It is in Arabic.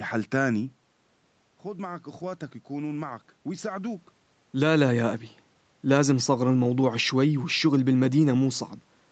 حل تاني خذ معك إخواتك يكونون معك ويساعدوك لا لا يا أبي لازم صغر الموضوع شوي والشغل بالمدينة مو صعب